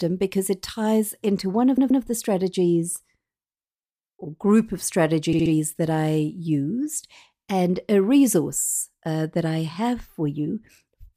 because it ties into one of the strategies or group of strategies that I used and a resource uh, that I have for you